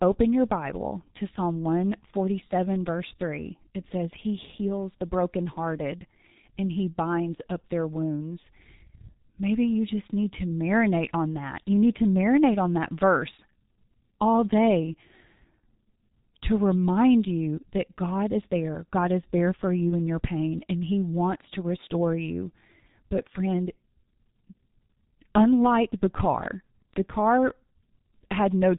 open your Bible to Psalm 147, verse 3, it says, He heals the brokenhearted and he binds up their wounds. Maybe you just need to marinate on that. You need to marinate on that verse all day to remind you that God is there. God is there for you in your pain and He wants to restore you. But, friend, unlike the car, the car had no